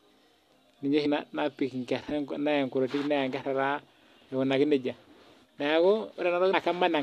ninye isho napik enkorotik neya nkera aikunaki nejia ore enatoki na keman